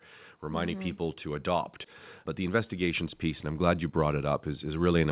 reminding mm-hmm. people to adopt. But the investigations piece, and I'm glad you brought it up, is is really an important